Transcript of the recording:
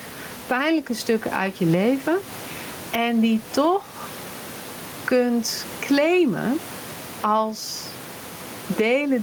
pijnlijke stukken uit je leven en die toch kunt claimen als delen